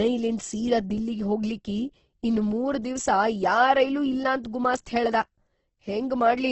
ಚೆನ್ನೈಲಿಂದ್‌ ಸೀದಾ ದಿಲ್ಲಿಗಿ ಹೋಗ್ಲಿಕ್ಕಿ ಇನ್‌ ಮೂರ್‌ ದಿವ್ಸ ಯಾ ರೈಲೂ ಇಲ್ಲಾಂತ್‌ ಗುಮಾಸ್ತ್‌ ಹೇಳ್ದಾ, ಹೆಂಗ್‌ ಮಾಡ್ಲಿ